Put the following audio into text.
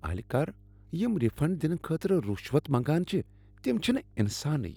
اہلکار یم ریفنٛڈ دنہٕ خٲطرٕ رشوت منٛگان چھ، تم چھنہٕ انسانٕے۔